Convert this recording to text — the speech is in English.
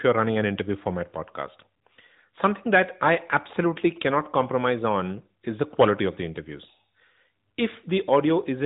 you're running an interview format podcast. Something that I absolutely cannot compromise on is the quality of the interviews. If the audio